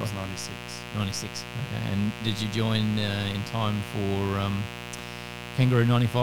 was ninety six. Ninety six. Okay. And did you join uh, in time for? Um, Kangaroo 95